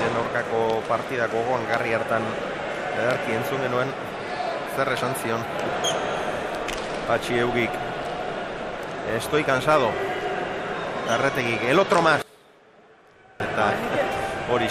orkako partidako goan garri hartan. Edarki entzun genuen. Zerre santzion. zion gik. eugik Estoy cansado. Arretegi, el otro más. Eta hori